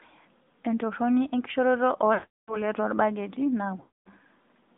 Entoroni enkishoroto kule toorbaketi naa